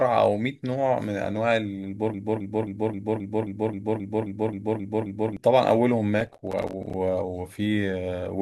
او 100 نوع من انواع البرجر طبعا اولهم ماك و- و- وفي آه،